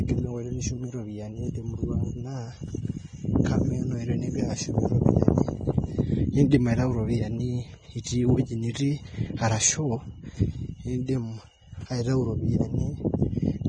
enkitoi nishumie iropiyiani te emurua aang', naa kamaa ena oitoi nigira ashumie iropiyianin naa iindim aitayu iropiyiani itii ewueji nitii arashu iindim aitayu iropiyiani